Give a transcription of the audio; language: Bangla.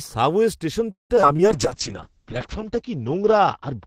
সাবওয়ে স্টেশনটায় আমি আর যাচ্ছি না। প্ল্যাটফর্মটা কি নোংরা, আর